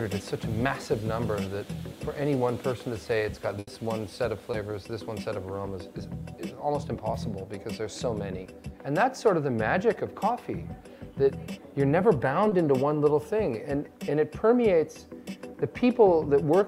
It's such a massive number that for any one person to say it's got this one set of flavors, this one set of aromas, is, is almost impossible because there's so many. And that's sort of the magic of coffee, that you're never bound into one little thing. And, and it permeates, the people that work